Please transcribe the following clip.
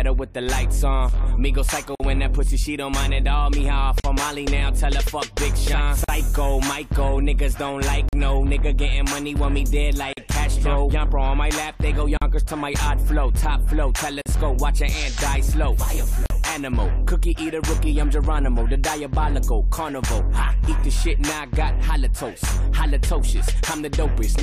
with the lights on. Me go psycho in that pussy, she don't mind at all. Me high off on Molly now, tell her fuck Big Sean. Psycho, Michael, niggas don't like no nigga getting money when me dead like Castro. Yamper on my lap, they go Yonkers to my odd flow. Top flow, telescope, watch her ant die slow. Fire flow, animal, cookie eater rookie, I'm Geronimo. The diabolical carnival, ha, eat the shit now, I got halitosis. Halitosis, I'm the dopest,